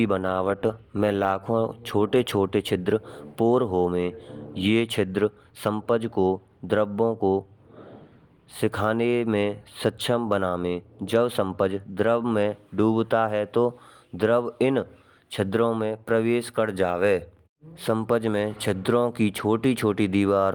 बनावट मा लाखो छोटे छोटे छिद्र पोर होवे। ये छिद्र सम्पज को द्रबो को सिखाने मा सक्षम बनावे जब सम्पज द्रब मा डूबता ह तो द्रब इन छिद्रो मा प्रवेश कर जावे। सम्पज मा छिद्रो की छोटी छोटी दीवारो